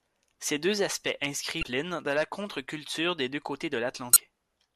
Ces deux aspects inscrivent Zeppelin dans la contreculture des deux côtés de l’Atlantique.